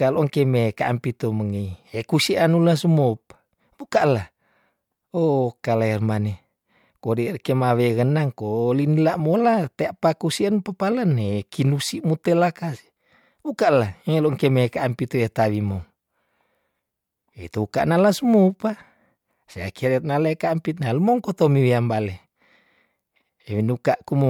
ka lo ong ki me ka ampitu mengi he kusi anula sumop buka lah okala er mane kodi reke mawe genang ko lin la mola tea paku sian papalen heh kinusi mutela kase hukala he lo ong ki me ka ampit tu eta wimou, itu ka nala sumopa sea keret nale ka ampit na lumong kotome wiam bale, he nuka ku